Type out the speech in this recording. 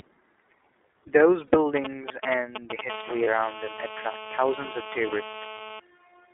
Those buildings and the history around them attract thousands of tourists.